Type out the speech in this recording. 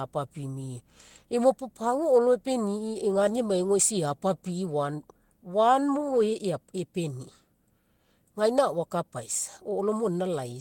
papimii. Efua pau o'olo epenii egani amagai aga isa eapapii one, one mo epenii. Gaina ao akapaisa, o'olo monina alaiisa.